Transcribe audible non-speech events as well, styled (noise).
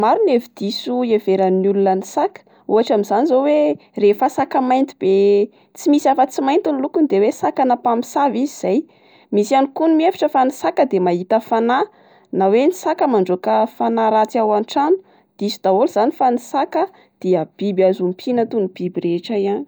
ny hevi-diso iheveran'ny olona ny saka, ohatra amin'izany zao oe rehefa saka mainty be (hesitation) tsy misy afatsy mainty ny lokony de oe sakana pamosavy izy zay, misy ihany koa mihevitra fa ny saka de mahita fanahy na oe ny saka mandrôka fanahy ratsy ao atrano, diso daholo zany fa ny saka dia biby azo ompiana toy ny biby rehetra ihany.